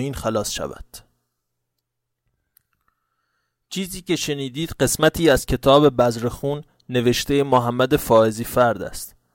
خلاص شود چیزی که شنیدید قسمتی از کتاب بزرخون نوشته محمد فائزی فرد است